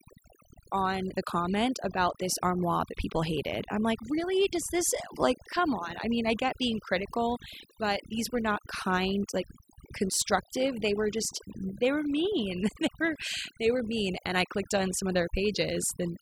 on the comment about this armoire that people hated. I'm like, really? Does this, like, come on? I mean, I get being critical, but these were not kind, like, constructive they were just they were mean they were they were mean and i clicked on some of their pages then